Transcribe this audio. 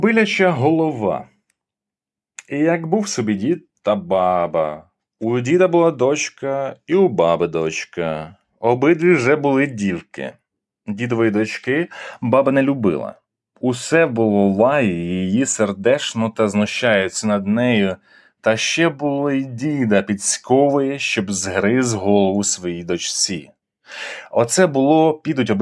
Кобиляча голова. Як був собі дід та баба. У діда була дочка і у баби дочка. Обидві вже були дівки. Дідової дочки баба не любила. Усе було лає, її сердешно та знущаються над нею, та ще було й діда підсковує, щоб згриз голову своїй дочці. Оце було підуть